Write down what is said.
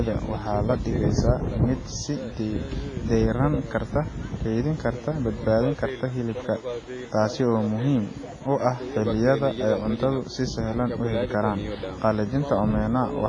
waxaad digeysa mid badbaadin karta hilibka, taas oo muhiim u ah dalyada oo cuntada si sahlan uheli karaan, qalajinta